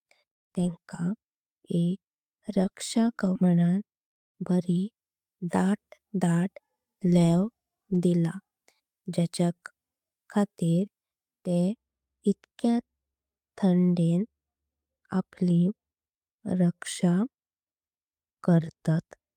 तेनक। एक रक्षा कवच म्हणान बारी दाठ दाठ लेव दिला। ज्याच्य खातीर ते इतक्या थंडेन आपली रक्षा करतात।